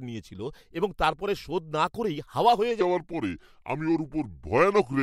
নিয়েছিল এবং তারপরে শোধ না করেই হাওয়া হয়ে যাওয়ার পরে আমি ওর উপর ভয়ানক